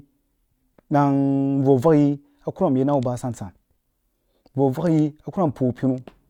nang voh vakghi yi a kummam yii nah wuh bah asen-sen voh vaghi yi a kurumam punh wuh pinu